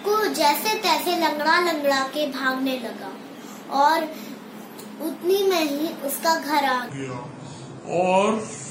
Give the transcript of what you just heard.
जैसे तैसे लंगड़ा लंगड़ा के भागने लगा और उतनी में ही उसका घर आ गया और